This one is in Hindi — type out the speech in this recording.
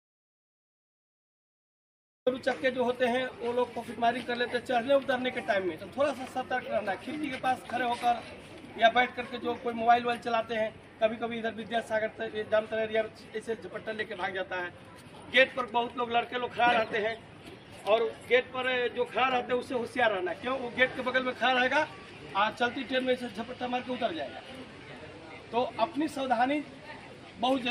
चोर चक्के जो होते हैं वो लोग पॉकेट मारिंग कर लेते हैं चढ़ने उतरने के टाइम में तो थोड़ा सा सतर्क रहना है खिड़की के पास खड़े होकर या बैठ करके जो कोई मोबाइल वोबाइल चलाते हैं कभी कभी इधर विद्यासागर जामतर एरिया ऐसे झपट्टा लेके भाग जाता है गेट पर बहुत लोग लड़के लोग खड़ा रहते हैं और गेट पर जो खड़ा रहते हैं उससे होशियार रहना है क्यों वो गेट के बगल में खड़ा रहेगा और चलती ट्रेन में इसे झपट्टा मार के उतर जाएगा तो अपनी सावधानी बहुत